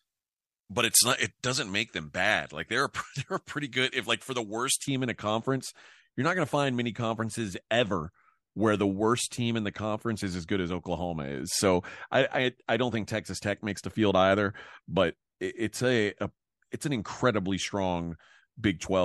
But it's not. It doesn't make them bad. Like they're they're pretty good. If like for the worst team in a conference, you're not going to find many conferences ever where the worst team in the conference is as good as Oklahoma is. So I I, I don't think Texas Tech makes the field either, but it, it's a, a, it's an incredibly strong Big 12